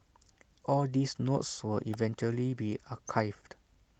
all these notes will eventually be archived